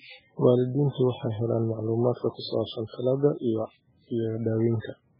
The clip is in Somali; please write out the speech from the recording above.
Waalidiintu waxay helaan macluumaadka ku saabsan tallaalada iyo daaweynta.